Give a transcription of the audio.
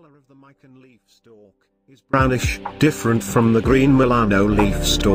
brownish, different from the green Milano leaf stalk.